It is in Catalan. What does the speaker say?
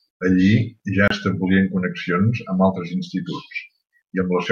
Allí ja establien connexions amb altres instituts i amb la